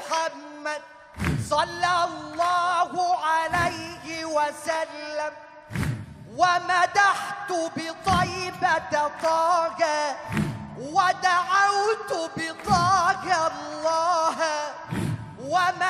محمد صلى الله عليه وسلم ومدحت بطيبة طه ودعوت بطه